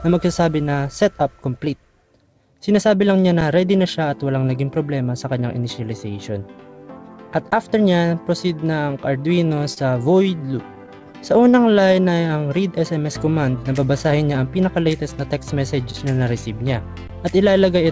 na magsasabi na setup complete. Sinasabi lang niya na ready na siya at walang naging problema sa kanyang initialization. At after niyan, proceed na ang Arduino sa void loop. Sa unang line ay ang read SMS command na babasahin niya ang pinaka-latest na text message na na-receive niya at ilalagay